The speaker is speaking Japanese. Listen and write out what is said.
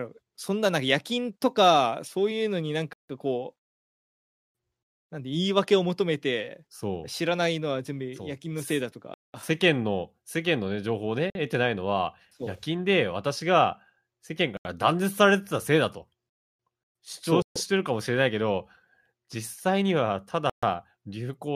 ら、そんななんか夜勤とか、そういうのになんかこう、なんで言い訳を求めて、そう知らないのは全部夜勤のせいだとか。世間の、世間のね、情報をね、得てないのは、夜勤で私が世間から断絶されてたせいだと主張してるかもしれないけど、実際にはただ流